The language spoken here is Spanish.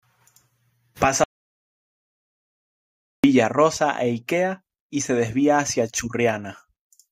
Pasa Villa Rosa e Ikea y se desvía hacia Churriana.